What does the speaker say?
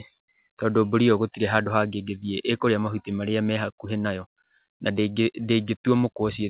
tondũ mbũri ĩyo gũtirĩ handũ hangĩ ĩngĩthiĩ, ĩkũrĩa mahuti marĩa me hakuhĩ nayo na ndĩngĩtua mũkwa ũcio